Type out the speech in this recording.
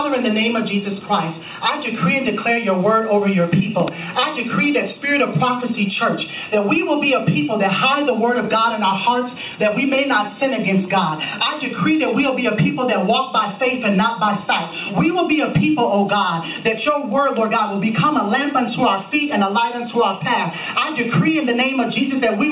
in the name of Jesus Christ, I decree and declare your word over your people. I decree that Spirit of Prophecy Church, that we will be a people that hide the word of God in our hearts, that we may not sin against God. I decree that we'll be a people that walk by faith faith and not by sight. We will be a people, oh God, that your word, Lord God, will become a lamp unto our feet and a light unto our path. I decree in the name of Jesus that we